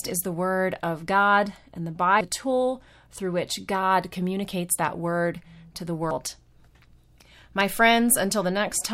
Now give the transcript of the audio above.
is the Word of God, and the Bible the tool through which God communicates that Word to the world. My friends, until the next